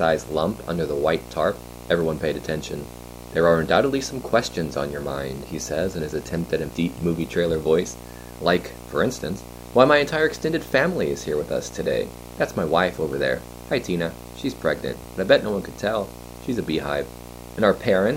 sized lump under the white tarp, everyone paid attention. There are undoubtedly some questions on your mind, he says in his attempt at a deep movie trailer voice. Like, for instance, why my entire extended family is here with us today. That's my wife over there. Hi, Tina. She's pregnant, but I bet no one could tell. She's a beehive. And our parents,